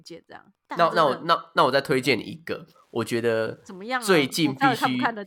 荐这样。那那我那那我再推荐你一个，我觉得怎么样？最近必须看得